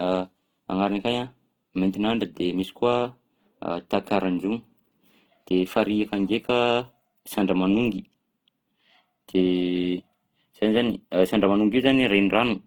agnarany akany a: Maintinandra de misy koa Takaranjono, de farihy akany ndraika Sandramanongy, de zany zany. Sandramanongy io zany renirano